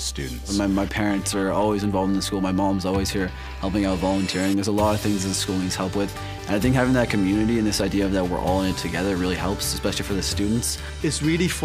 students. My, my, parents are always involved in the school. My mom's always here helping out volunteering. There's a lot of things that the school needs help with. And I think having that community and this idea of that we're all in it together really helps, especially for the students. It's really for